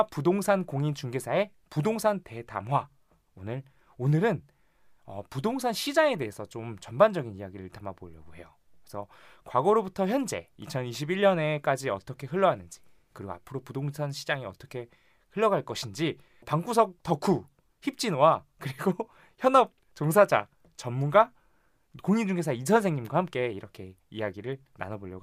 부동산 공인 중개사의 부동산 대담화. 오늘 오늘은 어, 부동산 시장에 대해서 좀 전반적인 이야기를 담아 보려고 해요. 그래서 과거로부터 현재 2021년에까지 어떻게 흘러가는지 그리고 앞으로 부동산 시장이 어떻게 흘러갈 것인지 방구석 덕후 힙진호와 그리고 현업 종사자 전문가 공인중개사 이 선생님과 함께 이렇게 이야기를 나눠보려고